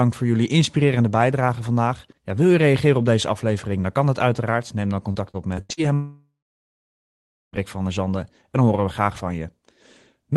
bedankt voor jullie inspirerende bijdrage vandaag. Ja, wil je reageren op deze aflevering? Dan kan dat uiteraard. Neem dan contact op met Sihem Erik van der Zanden. En dan horen we graag van je.